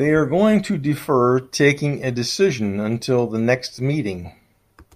They are going to defer taking a decision until the next meeting.